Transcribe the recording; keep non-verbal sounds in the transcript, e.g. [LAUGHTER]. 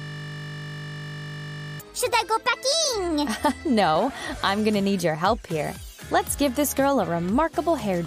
Should I go packing? [LAUGHS] no, I'm gonna need your help here. Let's give this girl a remarkable hairdo.